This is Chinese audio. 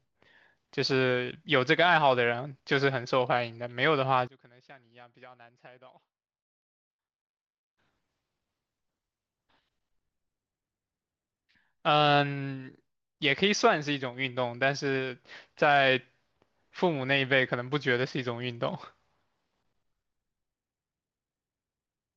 就是有这个爱好的人，就是很受欢迎的，没有的话，就可能像你一样比较难猜到。嗯，也可以算是一种运动，但是在父母那一辈可能不觉得是一种运动。